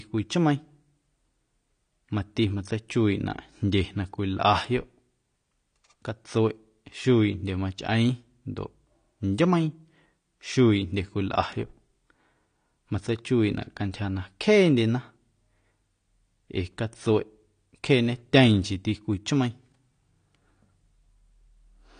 cwii chmeiiⁿ mati matseichuiiꞌnaꞌ jndye na cwilꞌayoꞌ catsueꞌ xuiiꞌ jndye machꞌeeⁿ ndoꞌ ndyumeiiⁿ xuiiꞌ jndye cwilꞌayoꞌ matseichuiiꞌnaꞌ cantyja na cjeendyena ee catsueꞌ cjeeñetyeeⁿ nchiiti cwii chmeiiⁿ.